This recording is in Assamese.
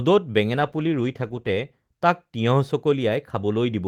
ৰদত বেঙেনা পুলি ৰুই থাকোঁতে তাক তিয়ঁহ চকলিয়াই খাবলৈ